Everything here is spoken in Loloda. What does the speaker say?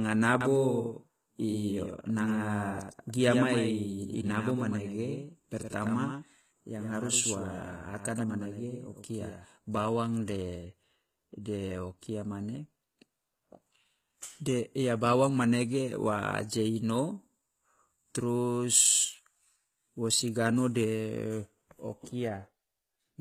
nabo i nanga giama i nabo manege pertama yang harus wa akana manege o kia bawang de de o kia mane de ya bawang manege wa aje ino trus wo sigano de o kia